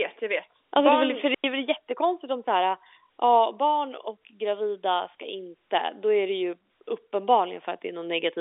vet, jag vet. Alltså, barn... det väl, för det är väl jättekonstigt om så här, ja, barn och gravida ska inte, då är det ju uppenbarligen för att det är någon negativ